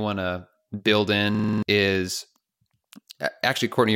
want to build in is actually Courtney